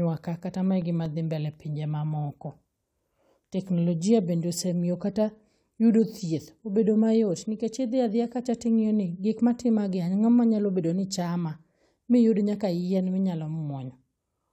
pinywka kata mae gimae dhi mbele e pinje mamoko. Teknolojia bende osemio kata yudo thieth obedo mayot nikech idhia dhia kacha ting'ioni gik matima gi, ang'o manyalo bedo ni chama? Miyud nyaka yien minyalo muonyo.